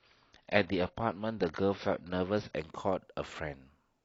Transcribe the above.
at the apartment the girl felt nervous and called A friend